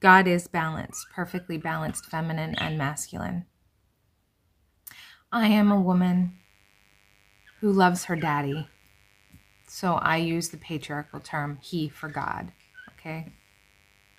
God is balanced, perfectly balanced, feminine and masculine. I am a woman who loves her daddy, so I use the patriarchal term he for God, okay?